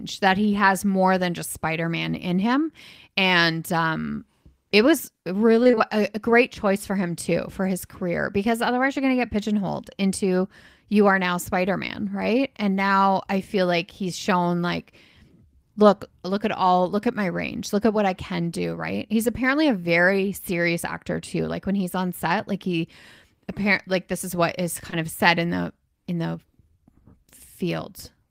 that he has more than just Spider-Man in him and um it was really a, a great choice for him too for his career because otherwise you're going to get pigeonholed into you are now Spider-Man, right? And now I feel like he's shown like look, look at all, look at my range, look at what I can do, right? He's apparently a very serious actor too. Like when he's on set, like he apparent like this is what is kind of said in the in the field.